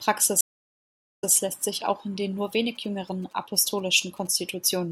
Praxis lässt sich auch in den nur wenig jüngeren Apostolischen Konstitutionen